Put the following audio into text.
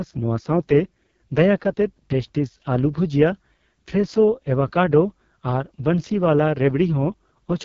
ᱱᱚᱣᱟ ᱥᱟᱣᱛᱮ, ᱫᱟᱭᱟᱠᱟᱛᱮ ᱴᱮᱥᱴᱤᱥ ᱟᱞᱩ ᱵᱷᱩᱡᱤᱭᱟ, ᱯᱷᱨᱮᱥᱷᱳ ᱮᱵᱷᱳᱜᱟᱰᱰᱳ ᱟᱨ ᱵᱟᱱᱥᱤᱣᱟᱞᱟ ᱨᱮᱵᱷᱫᱤ ᱦᱚᱸ